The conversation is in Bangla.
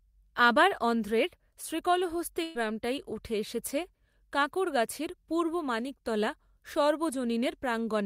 আবার, অন্ধ্রের শ্রীকলহস্তি গ্রামটাই উঠে এসেছে কাঁকূড়গাছির পূর্ব মানিকতলা সর্বজনীনের প্রাঙ্গণে